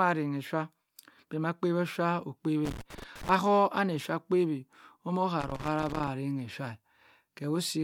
rhenhe sha beh mah kpewesha okpeweh ahur anie sha akpeweh omoh kharoharaha bah rhenghe sha kewosi